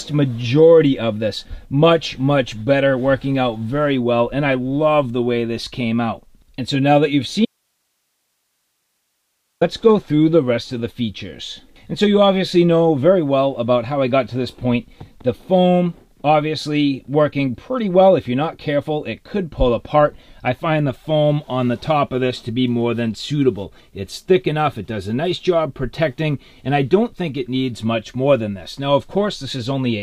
majority of this. Much, much better, working out very well, and I love the way this came out. And so now that you've seen let's go through the rest of the features. And so you obviously know very well about how I got to this point. The foam, obviously working pretty well. If you're not careful, it could pull apart. I find the foam on the top of this to be more than suitable. It's thick enough, it does a nice job protecting, and I don't think it needs much more than this. Now, of course, this is only a